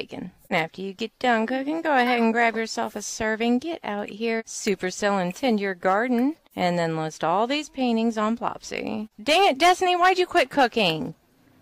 bacon. And after you get done cooking, go ahead and grab yourself a serving. Get out here, Supercell and tend your garden, and then list all these paintings on Plopsy. Dang it, Destiny, why'd you quit cooking?